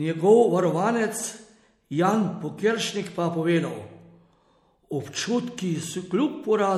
Njegov varovanec Jan Pokeršnik pa je povedal: "Občutki so kljub porazu